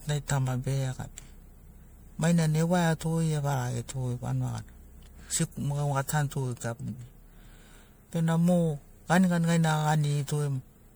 fotnait ta ma be gabia mainana ewaiato evarageto vanuga gana mo au atanto gabunai bena mo ganigani gaina aganirito